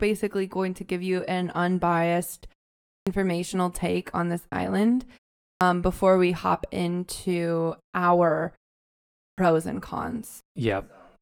basically going to give you an unbiased informational take on this island um, before we hop into our pros and cons. Yep.